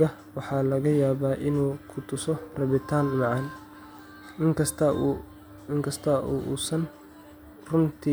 waxa laga yaabaa inuu ku tuso rabitaan macaan, inkasta oo uusan runtii